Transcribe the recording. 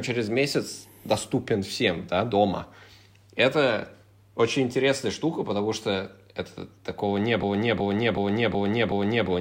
через месяц доступен всем, да, дома. Это очень интересная штука, потому что это, такого не было